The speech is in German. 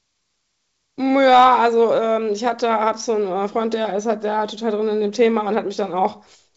Mm, Ja, also ähm, ich hatte, hab so einen äh, Freund, der ist halt der total drin in dem Thema und hat mich dann auch